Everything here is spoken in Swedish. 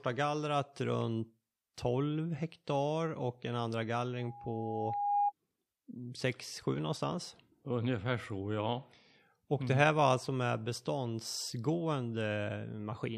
gallrat runt 12 hektar och en andra gallring på 6-7 någonstans. Ungefär så ja. Och det mm. här var alltså med beståndsgående maskiner?